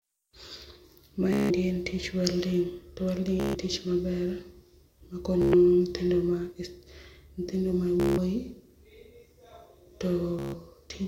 Maendi en tich welding to welding tich maber makonyo nyithindo ma wuoyi to